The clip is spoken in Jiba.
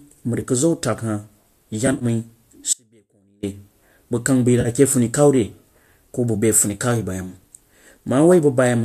mrikadzam a fag hah jana mai rire banf kang bai rig keh funi kawri, ku bang bzi a funi kaw ba yeh manf nma wah banf ba yeh